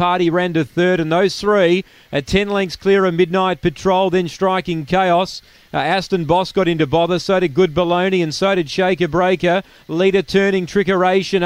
Party ran to third. And those three at 10 lengths clear of Midnight Patrol, then striking chaos. Uh, Aston Boss got into bother, so did Good Baloney, and so did Shaker Breaker. Leader turning Trickeration